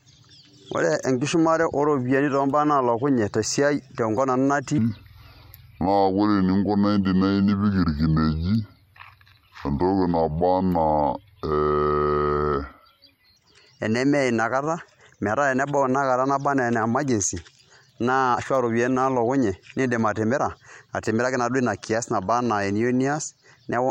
Ore enkishumare ooropiyiani too mbaa naalokunye tenkop nanu natii naa ore eninkunaki naai teniyieu nipik irkinejik entoki naba ena ee enemeye ina kata metaa te nebau ina kata naba enaa ene emergency naa ashu iropiyiani naalokunye niindim atimira, atimiraki naaduuo ina kiaas naba enaa eniyieu nias